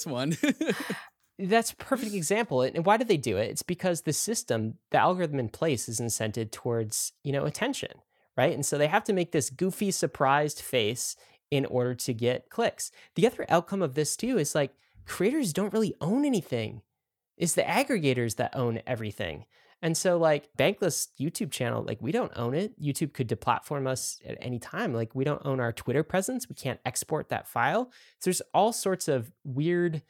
one that's a perfect example and why do they do it it's because the system the algorithm in place is incented towards you know attention right and so they have to make this goofy surprised face in order to get clicks the other outcome of this too is like creators don't really own anything is the aggregators that own everything. And so like bankless YouTube channel, like we don't own it. YouTube could deplatform us at any time. Like we don't own our Twitter presence. We can't export that file. So there's all sorts of weird